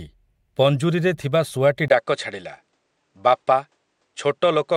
ପଞ୍ଜୁରୀରେ ଥିବା ଶୁଆଟି ଡାକଛାଡ଼ିଲା, ବାପା, ଛୋଟଲୋକ